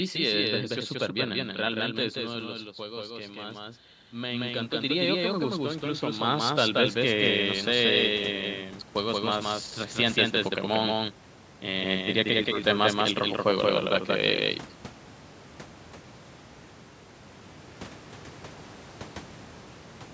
sí, sí, envejeció súper bien. en- Realmente es uno de los juegos que más me encantó. Diría yo que me gustó incluso más, tal vez que, no sé, eh, juegos más recientes de Pokémon. Eh, diría que disfruté más que el Rojo Fuego, la verdad que...